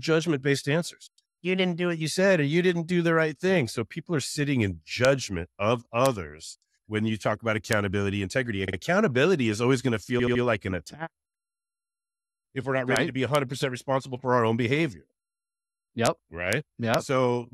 judgment based answers you didn't do what you said or you didn't do the right thing. So people are sitting in judgment of others when you talk about accountability, integrity. Accountability is always going to feel like an attack if we're not ready right. to be 100% responsible for our own behavior. Yep. Right. Yeah. So